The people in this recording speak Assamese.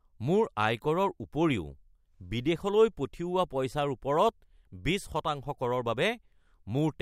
মোৰ আয়কৰৰ ওপৰিও বিদেশলৈ পঠিওৱা পইচাৰ ওপৰত ২০% কৰৰ বাবে মোৰ